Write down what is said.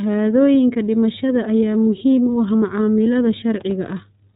Shahaadooyinka dhimashada ayaa muhiim u ah macaamilada sharciga ah.